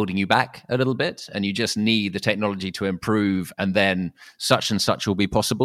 holding you back a little bit and you just need the technology to improve and then such and such will be possible